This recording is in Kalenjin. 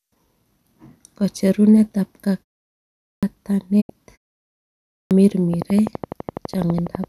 Kocherunetab kakatanet komomirmire chong'indab